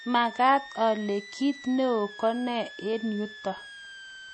manget ale kiit neoo ko ne eng yuto